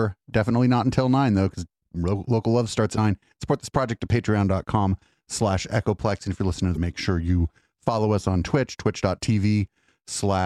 Definitely not until 9, though, because Local Love starts 9. Support this project at patreon.com slash echoplex. And if you're listening to make sure you follow us on Twitch, twitch.tv slash